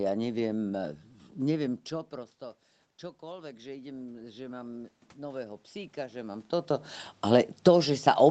ja neviem, neviem čo prosto, čokoľvek, že idem, že mám nového psíka, že mám toto, ale to, že sa